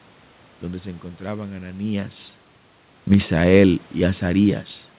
donde se encontraban Ananías, Misael y Azarías,